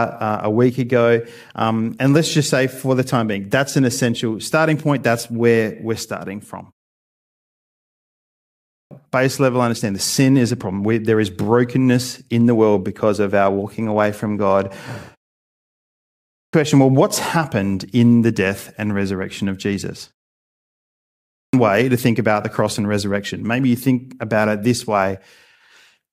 uh, a week ago. Um, and let's just say, for the time being, that's an essential starting point. That's where we're starting from. base level understanding, the sin is a problem. We, there is brokenness in the world because of our walking away from God. question well, what's happened in the death and resurrection of Jesus? way to think about the cross and resurrection. Maybe you think about it this way.